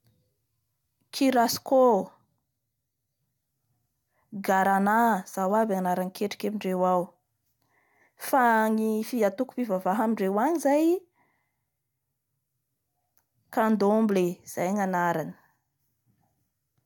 amindreo ao.